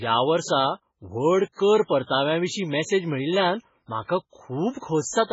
ह्या वर्सा व्हड कर परताव्याविशीं मॅसेज मेळिल्ल्यान म्हाका खूब खोस जाता.